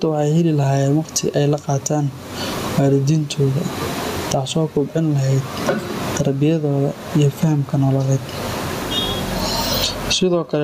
waxay heli lahaayeen waqti ay la qaataan waalidiintooda, taas oo kobcin lahayd tarbiyadooda iyo fahamka nololeed. Sidoo kale,